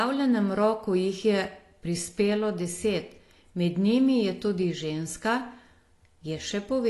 postavljenem roku jih je prispelo deset, med njimi je tudi ženska, je še